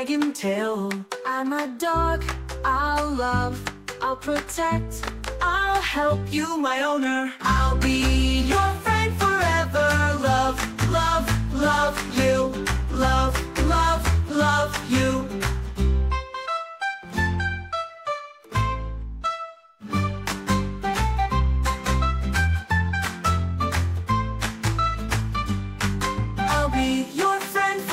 wagging tail. I'm a dog, I'll love, I'll protect, I'll help you, my owner. I'll be your